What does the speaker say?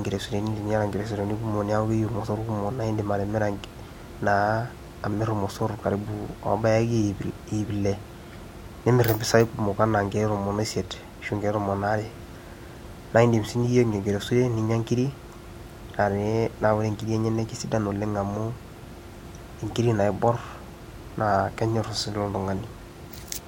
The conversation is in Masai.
nkeresureni teniyata nkeresureni kumok neeku keyiu irmosor kumok nae iindim atimira nk naa amir irmosor oobaya akeyie ip il iip ile nimir mpisai kumok enaa nkeek tomon o isiet ashu nkeek tomon are, naa iindim sii niyeng' enkeresure ninya nkirik aa pee naa ore nkiri enyenak naa kesidan oleng' amu inkiri naibor naa kenyor osesen loltung'ani.